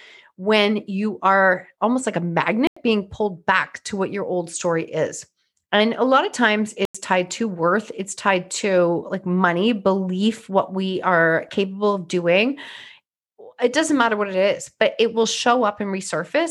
when you are almost like a magnet being pulled back to what your old story is? And a lot of times it's tied to worth, it's tied to like money, belief, what we are capable of doing it doesn't matter what it is, but it will show up and resurface